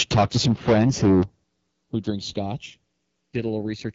talked to some friends who who drink scotch, did a little research